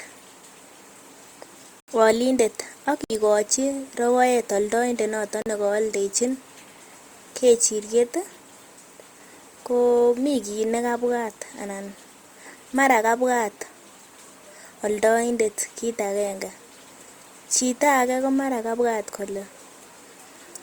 olindet okikochi rokoet oldoindet noton nekooldechin kechiriet ko mii kiit nekabwat anan mara kabwat oldointet kiit akenge, chito akee komara kabwat kolee